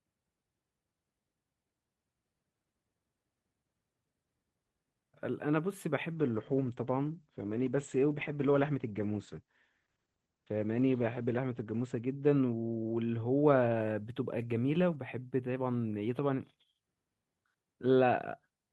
ال- انا بص بحب اللحوم طبعا فاهماني بس ايه وبحب اللي هو لحمة الجاموسة فاهماني بحب لحمة الجاموسة جدا واللي هو بتبقى جميلة وبحب طبعا ايه طبعا لا